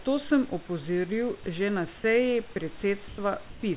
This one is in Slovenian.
to sem opozoril že na seji predsedstva